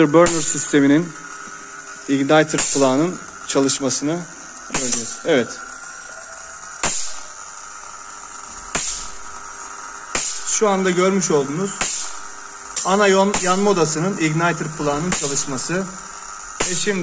afterburner sisteminin igniter plağının çalışmasını göreceğiz. Evet. Şu anda görmüş olduğunuz ana yon, yanma odasının igniter plağının çalışması. Ve şimdi